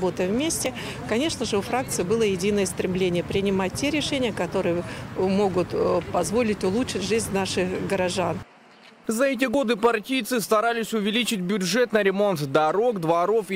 работаем вместе, конечно же, у фракции было единое стремление принимать те решения, которые могут э, позволить улучшить жизнь наших горожан. За эти годы партийцы старались увеличить бюджет на ремонт дорог, дворов и